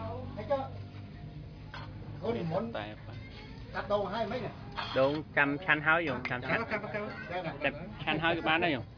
ត់និមន្តតែកាត់ដងហើយមិនដងចាំឆាន់ហើយយំចាំឆាន់ចាំឆាន់ហើយក៏បានដែរយំ